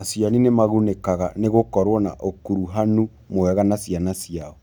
Aciari nĩ magunĩkaga nĩ gũkorũo na ũkuruhanu mwega na ciana ciao.